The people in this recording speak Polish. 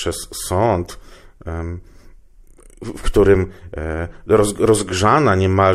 przez sąd, w którym e, rozgrzana niemalże